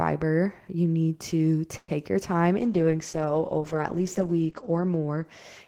fiber, you need to take your time in doing so over at least a week or more